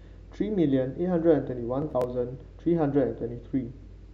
three million eight hundred and twenty One Thousand three hundred and twenty three